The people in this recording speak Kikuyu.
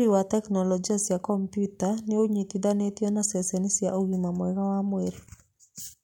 wa tekinoronjĩ cia kompiuta nĩũnyitithanitio na ceceni cia ũgima mwega wa mũĩrĩ.